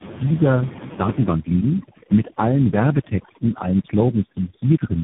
dieser Datenbank liegen, mit allen Werbetexten, allen Slogans, die hier drin